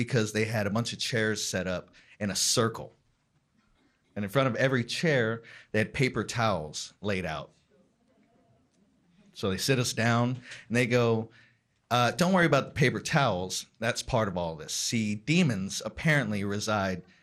because they had a bunch of chairs set up in a circle. And in front of every chair, they had paper towels laid out. So they sit us down and they go, uh, Don't worry about the paper towels. That's part of all this. See, demons apparently reside